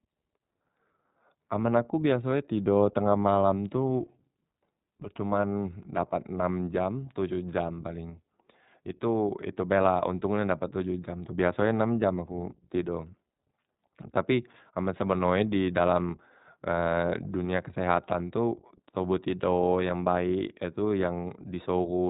Amen aku biaso e tido tengah malam tu cuman dapat nam jam tojoh jam paleng, itu itu be la ontong nian dapat tojoh jam tu biaso e nam jam aku tido, tapi amen sebeno e men di dalam dunia kesehatan tu toboh tido yang baek e tu yang disoroh